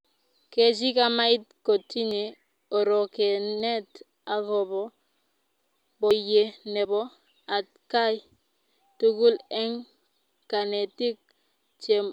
kechi chamait ketinye orokenet akobo borye nebo atkai tugul eng kanetik